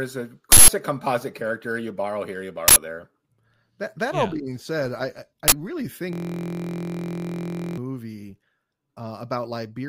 a classic composite character. You borrow here, you borrow there. That that yeah. all being said, I I really think movie uh, about